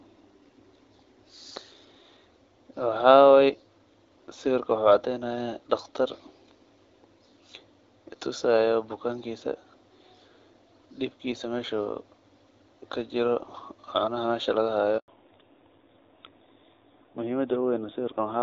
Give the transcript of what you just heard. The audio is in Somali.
Sawirka wuxu cadeynaya daqtar tusayo bukanka dibkisa ,meshu kajiro macnaha mesha lagahayo, muhiim uween sawirkana waxa